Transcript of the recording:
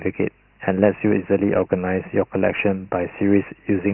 navigate and lets you easily organise your collection by series using